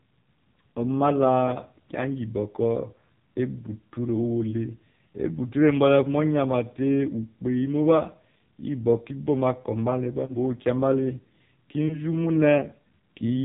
omala kiya ngi boko ebotue owole eboutue nnbole nyamatei ukpo iye moba iyi ba mabe male gba mbowokyabale kiyi